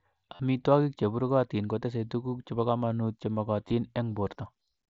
Amitwogik che burukotin kotesei tuguk chebo komonut che mogotin eng borto